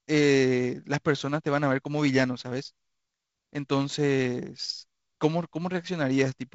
eh, las personas te van a ver como villano, ¿sabes? Entonces, ¿cómo, cómo reaccionarías,